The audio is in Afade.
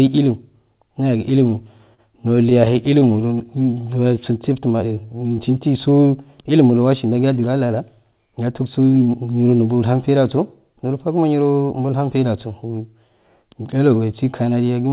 ilum kun uyaku ilumu nulaye ilumu insartunma jude insitunso ilumu wasi jauyagoki jikalala yantusum yinlomulhantai jaso yirofaga ma mulhan faijaso imelaga imsika nayiro